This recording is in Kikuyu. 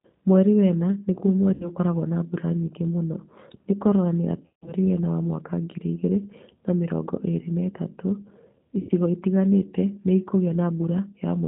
Mweri wena nĩ guo mweri ũkoragwo na mbura nyingĩ mũno. Nĩ kũronania atĩ mweri wena wa mwaka 2023 ,icigo itiganĩte nĩ ikũgĩa mbura ya